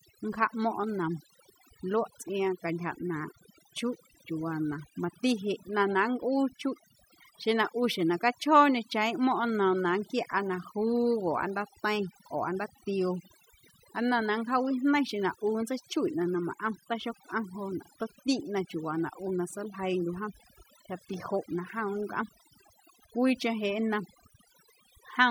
nncjaaꞌmo̱ⁿꞌ nnoom luaꞌ tsꞌiaaⁿ cantyja ꞌnaaⁿꞌ chuiꞌ chiuuwaa na mati jeꞌ ꞌnaⁿ na nncꞌuu chuiꞌ xeⁿ na ꞌu xjeⁿ na cachjooñecheⁿ nꞌmo̱ⁿꞌ nnoom na nnquiaꞌ aa na jugo aa ndaateiⁿ oo aa ndaatioo nnnom na nncjawijneiⁿ xeⁿ na ꞌu nntseichuiꞌ ꞌnaⁿ na maꞌom taxocꞌom joonaꞌ tomti ꞌnaⁿ chiuuwa na ꞌu na seiljeiindyuꞌ jom ntyjati joꞌ na jom nncꞌom cwiicheⁿ jeꞌ nnom jom